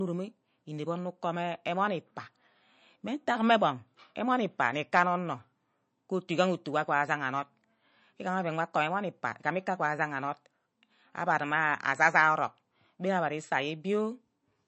onu-rum oh inep onor ukum emon ikpa, mme ntack mme gbong amon ikpa nnu-kana onor ke otu isaha otu wor agima ajagha anod, igohe oven wor nna akom emon ikpa, nge kubor ajaha anord abbe edume asasa orock gbe abe arear isa ayea ibio